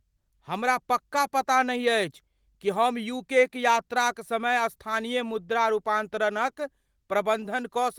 हमरा पक्का पता नहि अछि कि हम यू के क यात्राक समय स्थानीय मुद्रा रूपान्तरणक प्रबन्ध कऽ